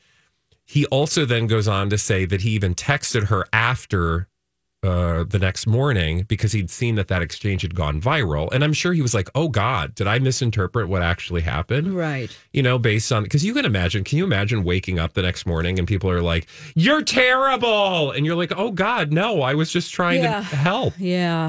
He also then goes on to say that he even texted her after uh, the next morning because he'd seen that that exchange had gone viral. And I'm sure he was like, oh God, did I misinterpret what actually happened? Right. You know, based on, because you can imagine, can you imagine waking up the next morning and people are like, you're terrible? And you're like, oh God, no, I was just trying yeah. to help. Yeah.